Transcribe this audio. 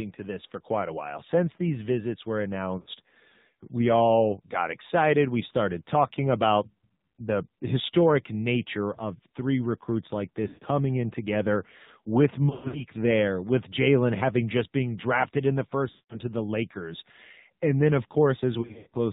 to this for quite a while. Since these visits were announced, we all got excited. We started talking about the historic nature of three recruits like this coming in together with Malik there, with Jalen having just being drafted in the first to the Lakers. And then, of course, as we get closer